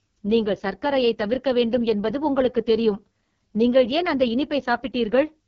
நீங்கள் சர்க்கரையைத் தவிர்க்க வேண்டும் என்பது உங்களுக்குத் தெரியும், நீங்கள் ஏன் அந்த இனிப்பைச் சாப்பிட்டீர்கள்?